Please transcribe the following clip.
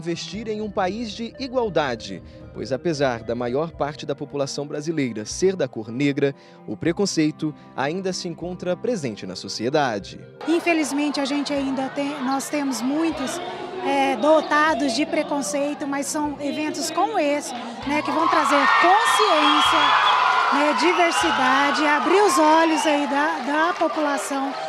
investir em um país de igualdade, pois apesar da maior parte da população brasileira ser da cor negra, o preconceito ainda se encontra presente na sociedade. Infelizmente, a gente ainda tem, nós temos muitos é, dotados de preconceito, mas são eventos como esse né, que vão trazer consciência né, diversidade, abrir os olhos aí da, da população,